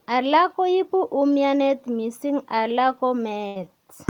Alak koibu umianet mising ala ko meet